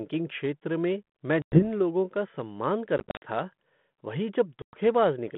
banking क्षेत्र में मैं जिन लोगों का सम्मान करता था वही जब धोखेबाज निकले